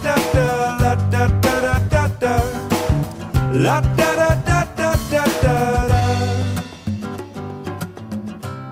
da da La da da da da da La da da